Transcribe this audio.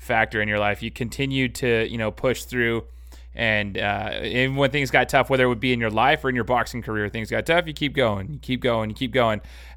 factor in your life. You continued to, you know, push through. And uh, even when things got tough, whether it would be in your life or in your boxing career, things got tough. You keep going, you keep going, you keep going,